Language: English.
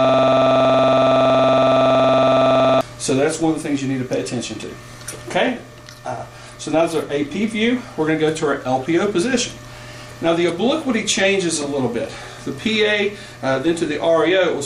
So that's one of the things you need to pay attention to. Okay? Uh, so now that's our AP view. We're going to go to our LPO position. Now the obliquity changes a little bit. The PA, uh, then to the RAO, it was